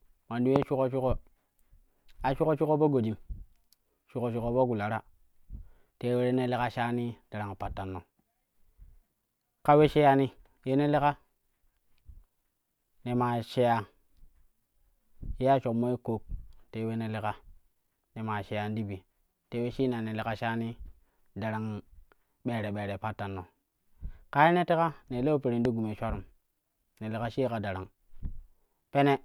Manni ulei shuƙo shuƙo a shuƙo shuƙo po goji shuƙo shuƙo po gulara te ule ne teka shani darang pattanno ka ule sheyani ye ne leka ne maa sheya ye ya shommoi coke te ule ne leka, ne maa shyan ti bi, te ule shima ye leka shani darang ɓere ɓere pattano. Kaa ye ne teka nen lewo perin ti gumei shwalum ne leka sai ka darang pene